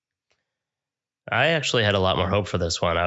I actually had a lot more hope for this one. I